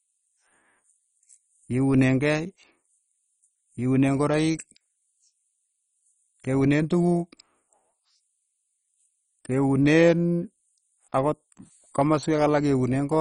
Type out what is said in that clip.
iuneekei, iunee ngoroik, keuneen tuguk, keuneen akot kamosweek alak keunee